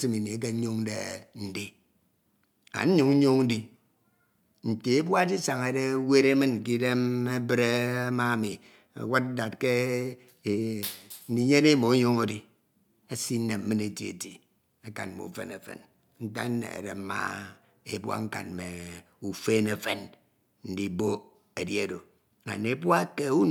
esin ini eke nyoñde ndi and nyañ nyoñ ndi nte ebua asisañade ewere min ƙidem ebre ma ami awud that ke e ndinyere emo ọyañ edj esinem min eti eti aka mm'ufene Eden ntak nnehede mma ebua nkan mme ufene ndibok edi oro ebua eke nnyañ